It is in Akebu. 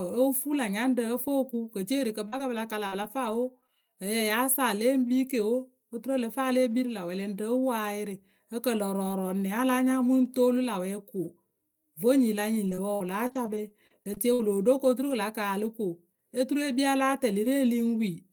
o fuu lä nyaŋrǝ ǝ fǝ o ku, wǝ ke ce wǝ ri kɨkpakǝ pɨ la kalapɨ la faa o, ǝyǝ yáa saa le ŋ kpii ke o, oturu ǝ lǝ fǝ a ya lée kpii rǝ lä wɛlɛŋrǝ o poŋ ayɩrɩ. Ǝ kǝ lǝ rɔɔrɔɔ nɛ wǝ́ a láa nya mǝŋ toolu lä wɛ ko voŋ nyi la nyɩŋ lǝ̈ wǝǝ, wǝ láa ca kpɛ. ŋlǝ̈ tie wǝ loo ɖo ko turu kɨ la kaalǝ ko oturu e kpii a láa tɛlɩ rǝ e lǝŋ wii,